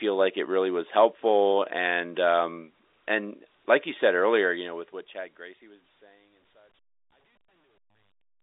feel like it really was helpful, and um, and like you said earlier, you know, with what Chad Gracie was saying and such, I do tend to agree because